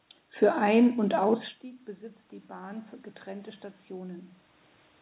Für Ein- und Ausstieg besitzt die Bahn getrennte Stationen.